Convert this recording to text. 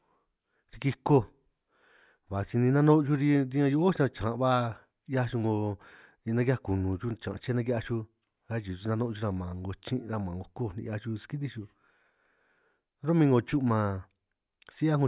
riki koj ba sinin nanon' xuj riñan hio'ój, sa chiñan' ba 'hiaj xuj 'ngo ni naki'hiaj kunun xuj chiñan' che naki'hiaj xuj, achi'i xuj nano' xuj sa man 'ngo chin' ñan 'ngo koj ni 'hiaj siskitinj xuj, ro'min 'ngo chu'man si 'hiaj 'ngo